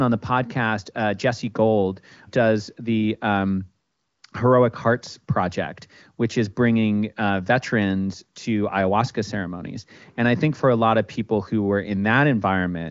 on the podcast, uh, Jesse Gould, does the. Um, Heroic Hearts Project, which is bringing uh, veterans to ayahuasca ceremonies. And I think for a lot of people who were in that environment